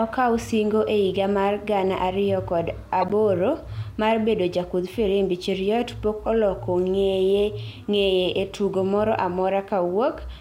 okaw singo e higa ma gana ariyokod aboro mar bedo jakudh firimbi Cheruiyot pok oloko ngeye ne tugo moro a mora kaowuok